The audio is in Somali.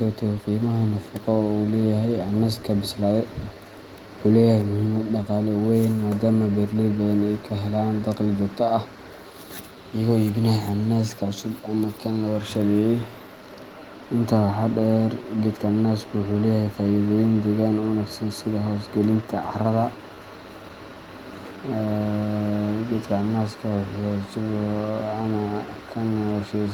soo tago qiimaha nafaqo ee uu leeyahay, canaska bisilade wuxuu leeyahay muhiimad dhaqaale oo weyn, maadaama beeraley badan ay ka helaan dakhli joogto ah iyagoo iibinaya canaska cusub ama kan la warshadeeyay. Intaa waxaa dheer, geedka canaska wuxuu leeyahay faa’iidooyin deegaanka u wanaagsan sida hoos gelinta carrada,